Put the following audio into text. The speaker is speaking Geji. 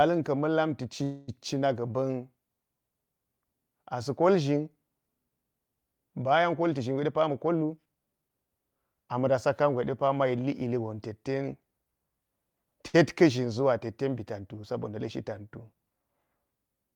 ka̱n ma̱n lamti cit-cina ga̱ ba̱n, asa kol ʒhini, bayan kolti ʒhin bayan kolti ʒhin de pa ama̱ kollu ama̱ rasa kangwe de pa ma yilli illi tet ten – tet ka̱ʒhin zuwa – tet – ten mbi tantu sa bonna lishi tantu.